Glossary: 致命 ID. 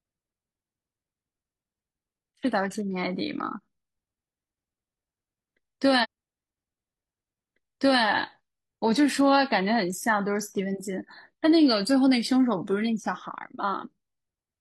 是叫《致命 ID》吗？对，我就说感觉很像，都是斯蒂芬金。他那个最后那凶手不是那小孩儿吗？